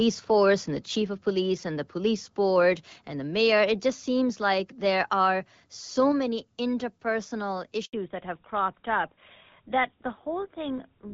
Force and the Chief of Police and the Police Board and the Mayor. It just seems like there are so many interpersonal issues that have cropped up that the whole thing